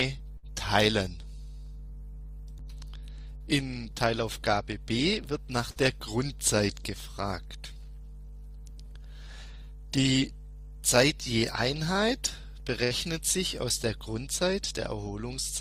teilen. In Teilaufgabe B wird nach der Grundzeit gefragt. Die Zeit je Einheit berechnet sich aus der Grundzeit, der Erholungszeit